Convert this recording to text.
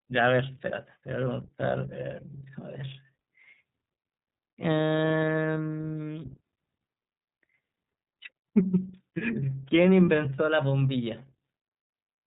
Ya, a ver, espérate, te voy a preguntar. eh, déjame ver. Em, ¿Quién inventó la bombilla?